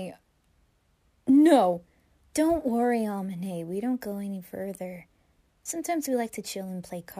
No! Don't worry, Amane. We don't go any further. Sometimes we like to chill and play